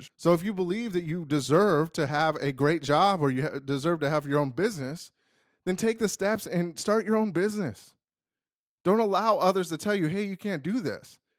So, if you believe that you deserve to have a great job or you deserve to have your own business, then take the steps and start your own business. Don't allow others to tell you, hey, you can't do this.